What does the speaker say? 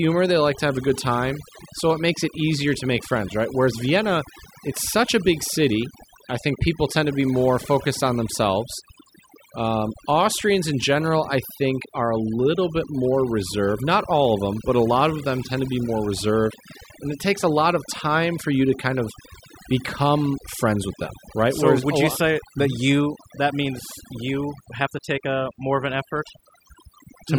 humor. They like to have a good time, so it makes it easier to make friends, right? Whereas Vienna, it's such a big city. I think people tend to be more focused on themselves, um, Austrians in general, I think, are a little bit more reserved. Not all of them, but a lot of them tend to be more reserved. And it takes a lot of time for you to kind of become friends with them, right? So Whereas would you say that mm-hmm. you, that means you have to take a more of an effort to mm-hmm.